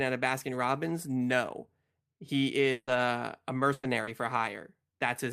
at a Baskin Robbins, no. He is a, a mercenary for hire. That's his